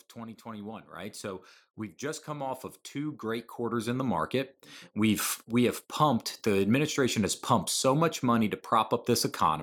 2021, right? So we've just come off of two great quarters in the market. We've we have pumped the administration has pumped so much money to prop up this economy,